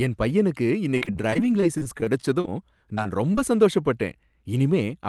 என் பையனுக்கு இன்னைக்கு driving licence கிடைச்சதும் நான் ரொம்ப சந்தோஷப்பட்டேன், இனிமே